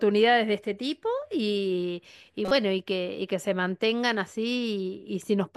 oportunidades de este tipo y, y bueno, y que, y que se mantengan así y, y si nos